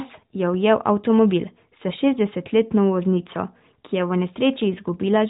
je ujel avtomobil s šestdesetletno voznico, ki je v nesreči izgubila